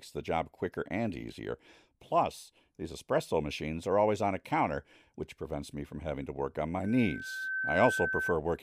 the job quicker and easier. Plus, these espresso machines are always on a counter, which prevents me from having to work on my knees. I also prefer working